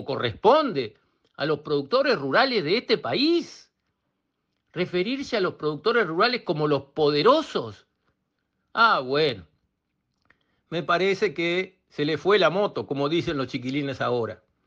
corresponde a los productores rurales de este país referirse a los productores rurales como los poderosos. Ah, bueno, me parece que se le fue la moto, como dicen los chiquilines ahora.